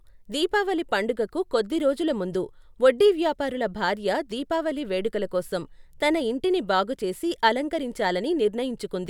దీపావళి పండుగకు కొద్ది రోజుల ముందు, వడ్డీ వ్యాపారుల భార్య దీపావళి వేడుకల కోసం తన ఇంటిని బాగుచేసి అలంకరించాలని నిర్ణయించుకుంది.